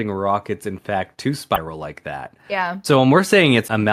rockets, in fact, to spiral like that. Yeah. So when we're saying it's a